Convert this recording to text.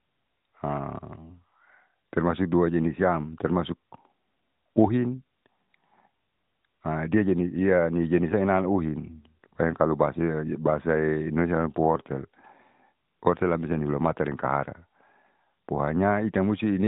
termasuk dua jenis am termasuk uhin iajenis sayanam uhin makanya kalo bahasae bahasa indonesiaan wortel. Wortel ambuamata nikahara pokonya ita musti